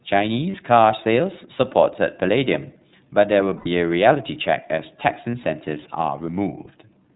Chinese car sales supported palladium but there will a reality check as tax incentives are removed